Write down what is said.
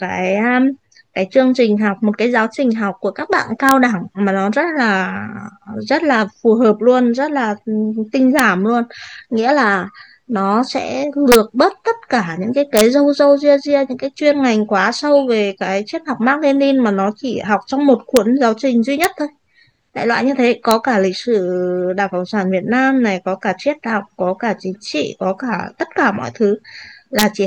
cái um, cái chương trình học một cái giáo trình học của các bạn cao đẳng mà nó rất là rất là phù hợp luôn rất là ừ, tinh giảm luôn nghĩa là nó sẽ lược bớt tất cả những cái cái râu râu ria ria những cái chuyên ngành quá sâu về cái triết học Mác Lênin mà nó chỉ học trong một cuốn giáo trình duy nhất thôi đại loại như thế có cả lịch sử Đảng Cộng sản Việt Nam này có cả triết học có cả chính trị có cả tất cả mọi thứ là chỉ